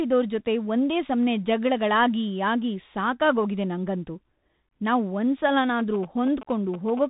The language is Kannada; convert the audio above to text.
ಜೊತೆ ಒಂದೇ ಸಮ್ನೇ ಜಗ್ಳಗಳಾಗಿ ಆಗಿ ಸಾಕಾಗೋಗಿದೆ ನಂಗಂತೂ. ನಾವ್ ಒಂದ್ಸಲನಾದ್ರೂ ಹೊಂದ್ಕೊಂಡ್‌